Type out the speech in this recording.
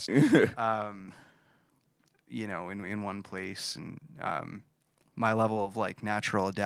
um, you know, in in one place, and um, my level of like natural